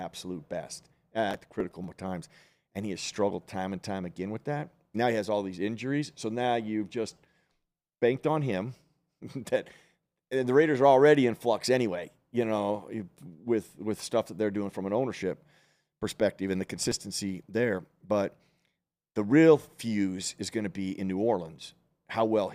absolute best at critical times, and he has struggled time and time again with that. Now he has all these injuries, so now you've just banked on him that the Raiders are already in flux anyway. You know, with with stuff that they're doing from an ownership perspective and the consistency there, but the real fuse is going to be in New Orleans how well